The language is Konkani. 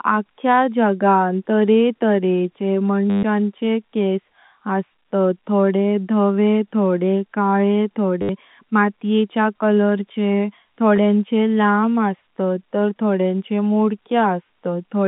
आक्या जगांत तारे तारेचे माणसांचे केश अस्तात थोडे धवे, थोडे काळे थोडे मात्येच्या रंगाचे। थोड्यांचे लाम अस्तात तर थोडे मोडके अस्तात। थोडे